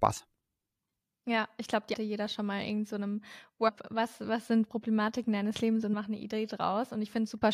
Spaß. Ja, ich glaube, die hatte jeder schon mal in so einem Workshop. Was, was sind Problematiken deines Lebens? Und mach eine Idee draus. Und ich finde es super